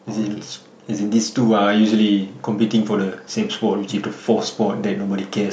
as in as in these two are usually competing for the same spot which is to fourth spot which nobody cares